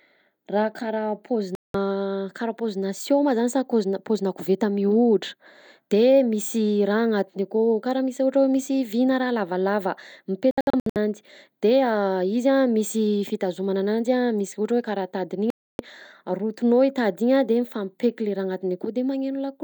raha karaha paozinà siô ma zany sa kôzinà- paozinà koveta mihohotra, de misy raha agnatiny akao karaha misy ohatra hoe misy vy na raha lavalava mipetaka aminanjy de izy a misy fitazomana ananjy a, misy ohatra hoe karaha tadiny igny rotonao i tady igny a de mifampipaika le raha agnatiny akao de magneno